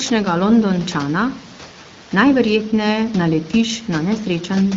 naključnega Londončana, najverjetneje naletiš na nesrečen